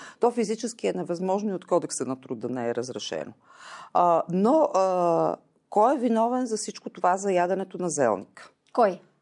То физически е невъзможно и от кодекса на труда не е разрешено. А, но а, кой е виновен за всичко това за яденето на зелника? Кой?